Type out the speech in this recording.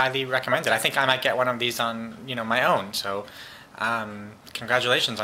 highly recommend it. I think I might get one of these on you know my own. So um, congratulations on